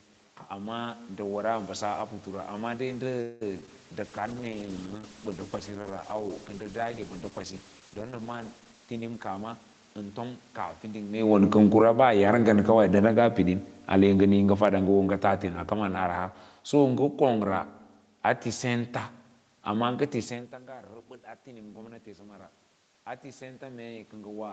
ndə wəraa bəsaa puturawa, ndə kad mee ɓə ndə kwasirara, kə ndə doge ɓə ndə kwasi domin nə malan tirima kaa ma ən tom kafin ngə kura ɓaa yaw ngən kawai dənda piɗin ale ngə niĩ ngə wo ngə fada ngə hoo tasa tinima kaman araha, so ngə kongra a tú senta amma ngə ti senta’ ngə rəbəd a. Tinima gomnati səma ra, atí senta meei kə ngə wa